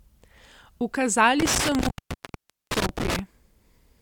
Ukazali